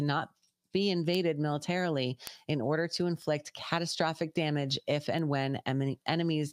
cannot be invaded militarily in order to inflict catastrophic damage if and when em- enemies